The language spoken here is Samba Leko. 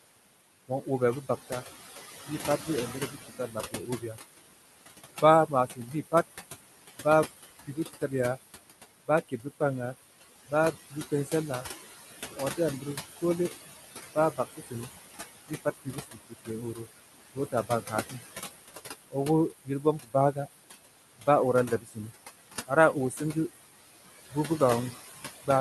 wong oo beya beu bag taa. nii pat beu em beuri beu kii taa lamke oo beya, bah ma seun nii pat. bah pii beu tebeu ya. bah ked beu kpang yaa. baa pii beu kpengsel ya, zong aah teu em beurii geu koole, bah bag beu sunu, nii pat pii beu seun peudke oo ruu, beu bteu tah ban keu aah kiino obeu geu yid beu bom keu bah gaa. bah ooraa leebeu sunu, araa oo sen geu. beu vuga zong gbaruu